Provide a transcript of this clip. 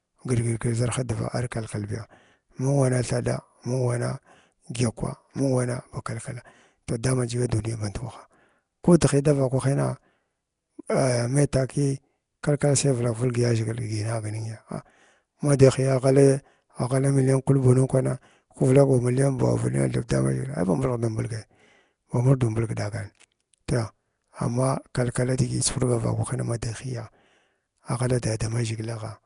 gər gər zarha dragh ar kalkalbiya mung wana chaddaa, mung wanng dyəkwaa hung wana ba kal kala toh dama ndʒiga duniya band kwaha koh dəghə dava vaka kwanina maiy tauiyii kal kal sai vulaka vulg dada maʒhgili kidigi anag ningya ma digh hyəya ghala agh ghala million kulbuu nung kwana ka vulaga ba million buuwa, million thiɓa damaʒhgil ai ba mulakadm mulga ai bamulkadir mmlg ɗaagan toh, amma kal kal digi sugakr vakwahini madighhəya aghala dada maʒhgilagh